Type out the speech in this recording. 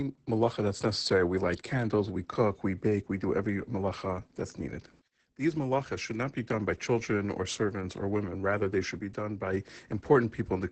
malacha that's necessary. We light candles, we cook, we bake, we do every malacha that's needed. These malachas should not be done by children or servants or women. Rather, they should be done by important people in the